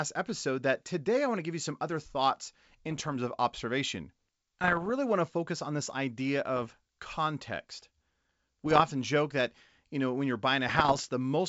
episode that today I want to give you some other thoughts in terms of observation. And I really want to focus on this idea of context. We often joke that, you know, when you're buying a house, the most